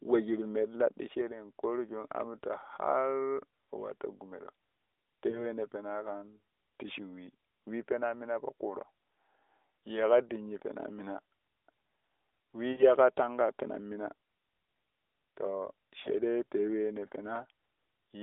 wejuru me ti laɗɗi shere kooruju amitto har we war ta gumero te wee ne penaa kan ti shi wee, wee penaa mina po kuuro yeƙa dinnyi penan mina wee yeƙa tanga penan mina to sai dai te we ne penaa